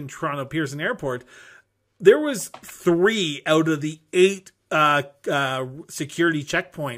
in Toronto Pearson Airport, there was three out of the eight uh, uh, security checkpoints